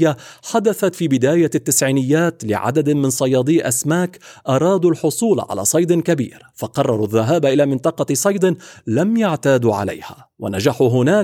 حدثت في بداية التسعينيات لعدد من صيادي أسماك أرادوا الحصول على صيد كبير فقرروا الذهاب إلى منطقة صيد لم يعتادوا عليها ونجحوا هناك